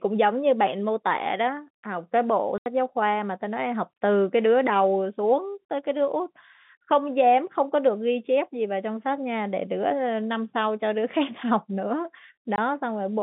cũng giống như bạn mô tả đó học cái bộ sách giáo khoa mà tao nói học từ cái đứa đầu xuống tới cái đứa không dám không có được ghi chép gì vào trong sách nha để đứa ờ, năm sau cho đứa khác học nữa đó xong rồi bộ